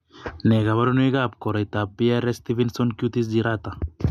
Nee kabarunoikab koroitoab Beare Stevenson cutis gyrata ?